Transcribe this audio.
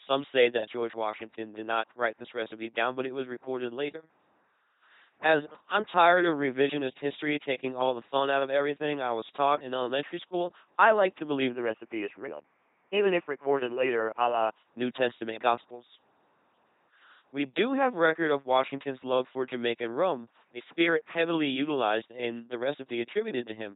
Some say that George Washington did not write this recipe down, but it was recorded later. As I'm tired of revisionist history taking all the fun out of everything I was taught in elementary school, I like to believe the recipe is real, even if recorded later a la New Testament Gospels. We do have record of Washington's love for Jamaican rum, a spirit heavily utilized in the recipe attributed to him.